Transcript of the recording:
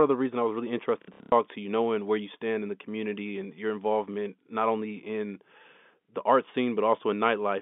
of the reason i was really interested to talk to you knowing where you stand in the community and your involvement not only in the art scene but also in nightlife